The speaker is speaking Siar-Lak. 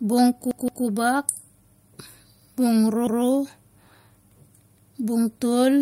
bong kubak bong rou bong tol